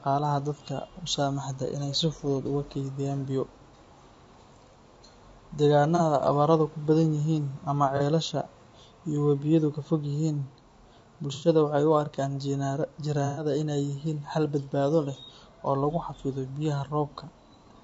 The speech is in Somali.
dhaqaalaha dadka u saamaxda inay si fudud ugu kaydiyaan biyo. Deegaannada abaaruhu ku badan yihiin ama ceelasha iyo wabiyadu ka fog yihiin, bulshada waxay u arkaan jirrannada inay yihiin xal badbaado leh oo lagu xafido biyaha roobka